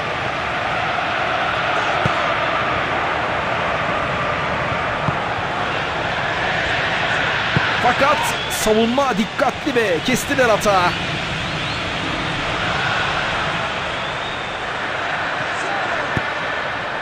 Fakat savunma dikkatli ve kestiler hata.